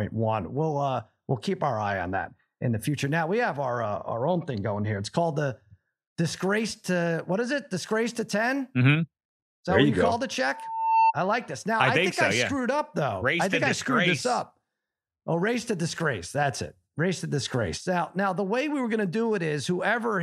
one. We'll uh, we'll keep our eye on that in the future. Now we have our uh, our own thing going here. It's called the disgrace to what is it? Disgrace to 10 mm-hmm. Is that there what you, you call the check? I like this. Now I, I think, think so, I yeah. screwed up though. Race I think I disgrace. screwed this up. Oh, race to disgrace. That's it. Race to disgrace. Now, now the way we were going to do it is whoever